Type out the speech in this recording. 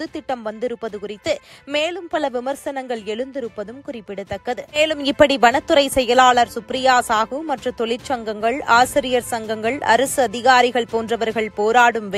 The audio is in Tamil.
புதுத்திட்டம் வந்திருப்பது குறித்து மேலும் பல விமர்சனங்கள் எழுந்திருப்பதும் குறிப்பிடத்தக்கது மேலும் இப்படி வனத்துறை செயலாளர் சுப்ரியா சாஹூ மற்றும் தொழிற்சங்கங்கள் ஆசிரியர் சங்கங்கள் அரசு அதிகாரிகள் போன்றவர்கள் போராடும்